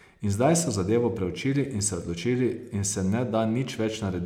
In zdaj so zadevo preučili in se odločili in se ne da nič več